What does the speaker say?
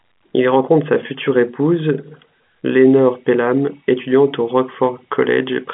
Il rencontre sa future épouse, Lenore Pelham, étudiante au Rockford College, près